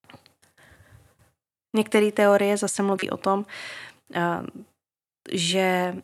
Některé teorie zase mluví o tom, eh, že